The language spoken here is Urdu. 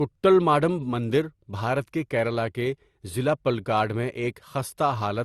کٹّل ماڈم مندر بھارت کے کیرلا کے ضلع پلکاڈ میں ایک خستہ حالت